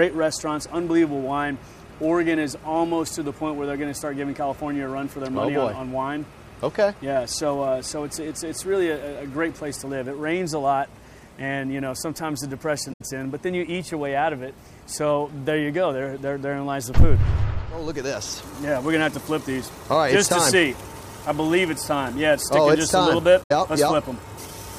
restaurants, unbelievable wine. Oregon is almost to the point where they're going to start giving California a run for their money oh on, on wine. Okay. Yeah. So uh, so it's it's it's really a, a, great place to live. It rains a lot, and you know sometimes the depression sits in, but then you eat your way out of it. So there you go. There there therein lies the food. Oh, look at this. Yeah, we're gonna have to flip these. All right, just to see. I believe it's time. Yeah, it's oh, sticking oh, it's just time. a little bit. Yep. Let's yep. flip them.